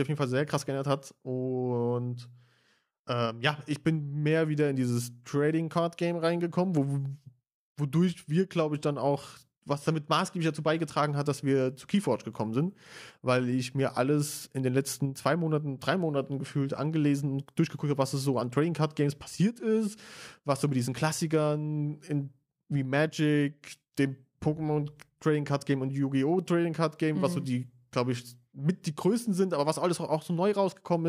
auf jeden Fall sehr krass geändert hat. Und ähm, ja, ich bin mehr wieder in dieses Trading Card Game reingekommen, wo, wodurch wir, glaube ich, dann auch was damit maßgeblich dazu beigetragen hat, dass wir zu Keyforge gekommen sind, weil ich mir alles in den letzten zwei Monaten, drei Monaten gefühlt angelesen, und durchgeguckt habe, was so an Trading Card Games passiert ist, was so mit diesen Klassikern in, wie Magic, dem Pokémon Trading Card Game und Yu-Gi-Oh! Trading Card Game, mhm. was so mhm. die, glaube ich, mit die größten sind, aber was alles auch, so neu rausgekommen